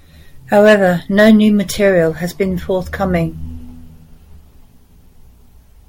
However no new material has been forthcoming.